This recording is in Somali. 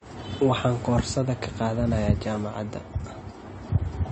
Waxaan koorsada ka qaadanayaa jaamacada?